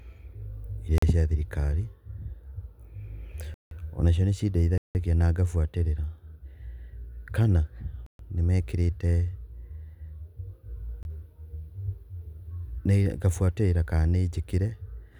iria cia thirikari. Onacio nĩcindeithagia na ngabuatĩrĩra kana nĩmekĩrĩte nĩ ngabuatĩrĩra kaa nĩnjĩkĩre